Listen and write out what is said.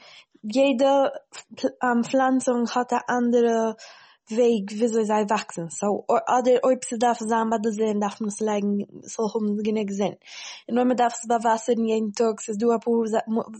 יעדער א- פלאנצונג האט א אנדערע וועג וויאזוי זיי וואקסן, סו אדער, אויב ס'דארף זיין ביי די זון דארף מען עס לייגן ס'זאל האבן גענוג זון, און אויב מ'דארף עס באוואסערן יעדן טאג, ס'איז דא א פאר מ-